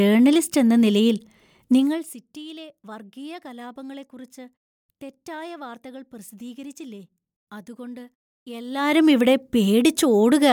Journalist എന്ന നിലയിൽ നിങ്ങൾ സിറ്റിയിലെ വർഗീയ കലാപങ്ങളെക്കുറിച്ച് തെറ്റായ വാർത്തകൾ പ്രസിദ്ധീകരിച്ചില്ലേ? അതുകൊണ്ട് എല്ലാരും ഇവിടെ പേടിച്ച് ഓടുകാ.